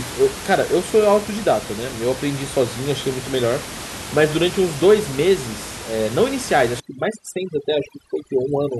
Eu, cara, eu sou autodidata, né? Eu aprendi sozinho, achei muito melhor. Mas durante uns dois meses, é, não iniciais, acho que mais recentes até, acho que isso foi o quê? Um ano,